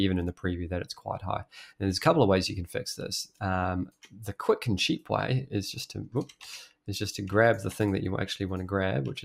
even in the preview that it's quite high. And there's a couple of ways you can fix this. Um, the quick and cheap way is just to, whoop, is just to grab the thing that you actually want to grab, which